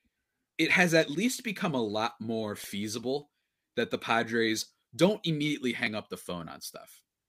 it has at least become a lot more feasible that the Padres don't immediately hang up the phone on stuff.